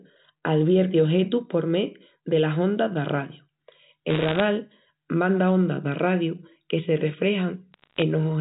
alvierti ojetus por mé delas ondas d'arradiu. El radal manda ondas d'arradiu que se refrexan enos